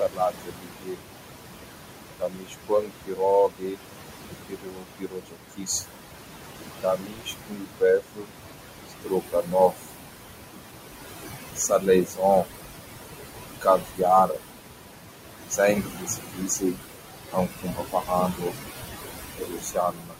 Salade Olivie, da misy koa gn Pirogue Epiro Epirojokisy; da misy gn ny Bœuf Stroganov, Salaizon, Kaviara. Zay gny Vitsivitsy am fomba fahandro Rossianina.